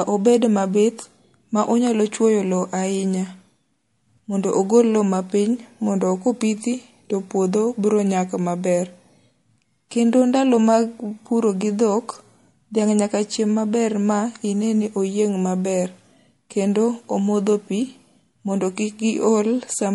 obed mabith ma onyalo chwoyo lo ahinya, mondo ogol lo mapiny. Mondo ko pithi to puodho bro nyak maber. Kendo ndalo mag puro gi dhok, dhiang' nyaka chiem maber ma ine ni oyieng' maber. Kendo omodho pi, mondo kik gi ol sama